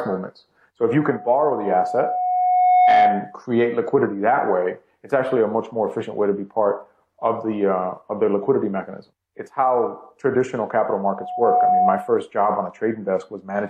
movements. So if you can borrow the asset and create liquidity that way, it's actually a much more efficient way to be part of the uh, of the liquidity mechanism. It's how traditional capital markets work. I mean, my first job on a trading desk was managing